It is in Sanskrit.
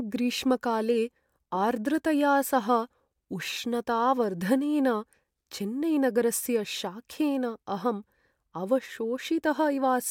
ग्रीष्मकाले आर्द्रतया सह उष्णतावर्धनेन चेन्नैनगरस्य शाखेन अहं अवशोषितः इवास्मि।